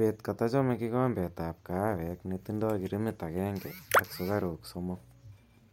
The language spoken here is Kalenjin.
katachome kikombetab kahawek netindoi girimit agenge ak sukaruk somok